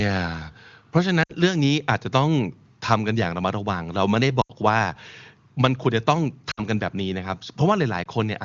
Yeah. เพราะฉะนั้เรื่องนี้อาจจะต้องทำกันอย่างระมัดระวังเราไม่ได้บกว่ามันควรจะต้องำกันแบบนี้นะครับเพราะว่าหลายๆ คนเนี่ยอ